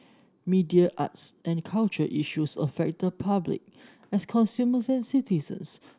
media arts and culture issues affect the public as consumers and citizens